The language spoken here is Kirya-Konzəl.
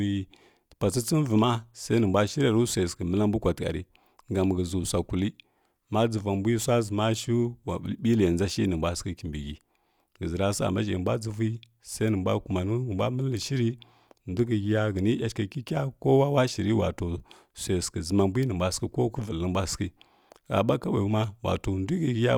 pwa tsətsəmə və ma sai nə mbwa shiriya rə swai səghə məllə mbwi kwatarə gami həʒə swa kullə ma dʒəvwa mbwi swa ʒəma shu wa ɓəɓəlləndʒashi nə mbwa səghə nbə hiya həʒəra sa ma ʒai mbwa dʒʒvwi sai nə mbwa kumani nə mbwa məlləi shiri ndohəhiya həni yashə kikiyo kowa wa shirə swai səghə ʒəma mbwai nə mbwa səghə ko həvəi rə mbwa səghə ha ba kawayoma wato ndohəhiya